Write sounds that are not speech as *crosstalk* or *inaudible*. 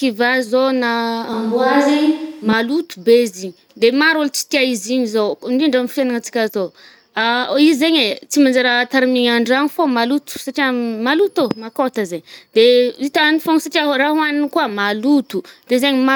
kivà zao na *hesitation* amboa zaigny maloto be izy igny. De maro olo tsy tià izy igny zao, indrindra amy fiainanatsika zao *hesitation* izy zaigny e tsy manjary *hesitation* tarimigna andrano fô maloto satria *hesitation* maloto ô makôta zay. De itany fôgna satria raha hoanigny koa maloto. De zaigny